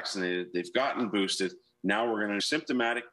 vaccinated, they've gotten boosted now we're going symptomatic,